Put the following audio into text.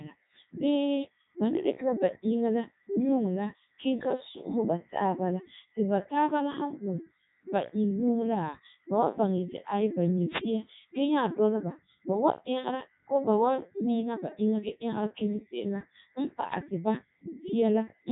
bee ba ni dikɛ la ba inya nyuuŋɔ kiŋɛ ta sɔ taaba la ba taaba la san wum nyuuŋɔ la ba wan dɔla ba. Ba was ɛgeri koo ba wan miina ba inya la gee kina se'em la n pa'alɛ ba dia la